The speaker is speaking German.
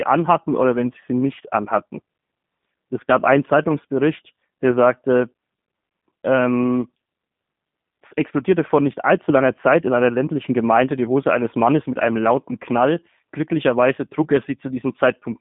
anhatten oder wenn sie sie nicht anhatten. Es gab einen Zeitungsbericht, der sagte, ähm, explodierte vor nicht allzu langer Zeit in einer ländlichen Gemeinde die Hose eines Mannes mit einem lauten Knall. Glücklicherweise trug er sie zu diesem Zeitpunkt